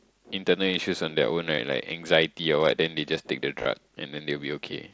internal issues on their own like like anxiety or what then they just take the drug and then they'll be okay